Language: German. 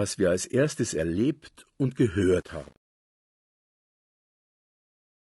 was wir als erstes erlebt und gehört haben. Und doch sind viele dieser